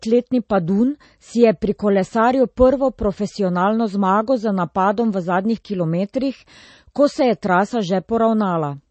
Padun si je prikolesaril prvo profesionalno zmago z napadom v zadnjih kilometrih, ko se je trasa že poravnala.